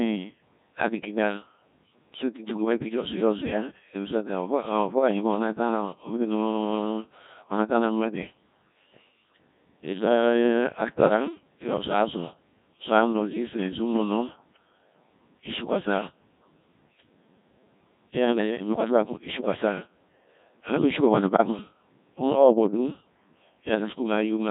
addigina except ijugu iwoi keh ijoh zuya ozuya se that offor kam njoh omeh orata-ara mata-ara mati izu atutak iyoh zu azu zu nnah zu iseh zu monoh ishi kwasia iyene mokwasi behku ishitwasia ham ishikwasila ni boh ku owere ojah gbordu ina sukuma n